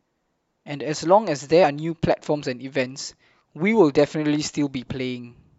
and as long as there are new platforms and events we will definitely still be playing